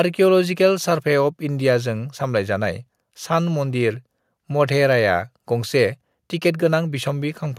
"Archaeological survey of इन्डियाजों सामलायजानाय सान मन्दिर, मढेराया गंसे टिकेटगोनां बिसम्बि खाम्फा।"